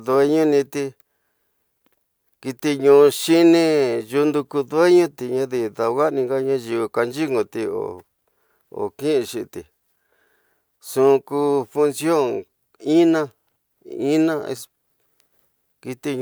dueño niti, kiti ñu xiñiti, yundu ku dueño ñadi dawosa yayu, kanyinwuyi o xinixiti, nxu ku funcion ina kiti